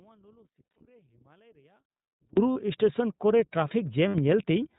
ᱵᱩᱨᱩ ᱥᱴᱮᱥᱚᱱ ᱠᱚᱨᱮ traffic jam ᱧᱮᱞᱛᱮᱧ